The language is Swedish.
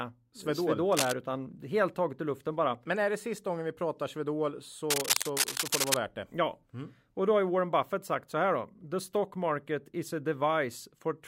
Svedol. Svedol här utan helt taget i luften bara. Men är det sista gången vi pratar Svedol så, så, så får det vara värt det. Ja, mm. och då har ju Warren Buffett sagt så här då. The stock market is a device for